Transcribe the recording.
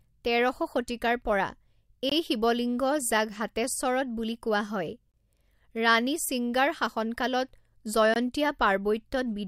তেৰ শ শতিকাৰ পৰা এই শিৱলিঙ্গ যাক হাতেশ্বৰত বুলি কোৱা হয় ৰাণী সিঙ্গাৰ শাসনকালত জয়ন্তীয়া পাৰ্বত্যত